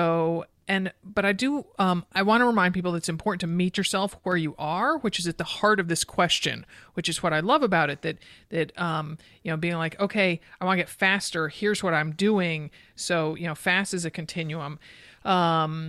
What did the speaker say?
so, and but i do um, i want to remind people that it's important to meet yourself where you are which is at the heart of this question which is what i love about it that that um, you know being like okay i want to get faster here's what i'm doing so you know fast is a continuum um,